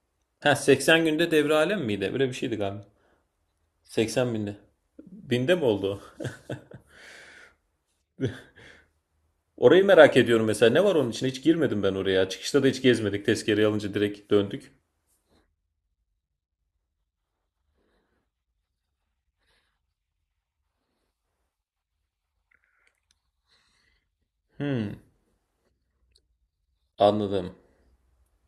Ha 80 günde devre alem miydi? Böyle bir şeydi galiba. 80 binde. Binde mi oldu? o? Orayı merak ediyorum mesela. Ne var onun için? Hiç girmedim ben oraya. Çıkışta da hiç gezmedik. Tezkereyi alınca direkt döndük. Hmm, anladım.